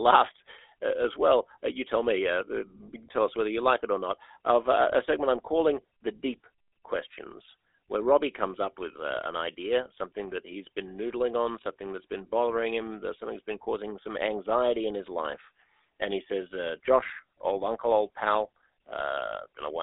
last uh, as well. Uh, you tell me, uh, uh, tell us whether you like it or not, of a segment I'm calling The Deep Questions, where Robbie comes up with an idea, something that he's been noodling on, something that's been bothering him, that something that's been causing some anxiety in his life. And he says, Josh, old uncle, old pal, don't know why